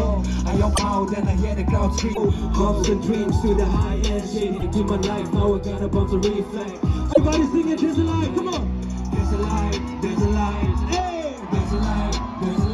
I open mouth And I hear the crowd scream Go Hopes and dreams To the high end Shading light to my life Now I gotta bump the reflect Everybody sing it, There's a light Come on There's a light There's a light There's a light There's a